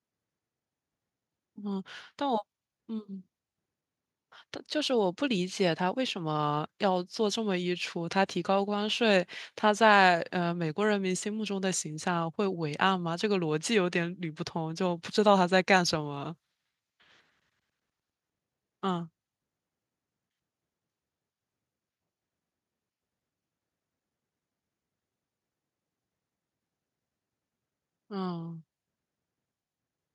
嗯，但我，嗯，但就是我不理解他为什么要做这么一出。他提高关税，他在呃美国人民心目中的形象会伟岸吗？这个逻辑有点捋不通，就不知道他在干什么。嗯嗯